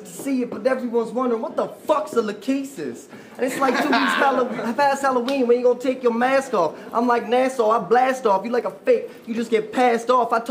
to see it, but everyone's wondering, what the fuck's a lachesis? And it's like two weeks past Halloween when you gonna take your mask off. I'm like NASA, I blast off. You like a fake, you just get passed off. I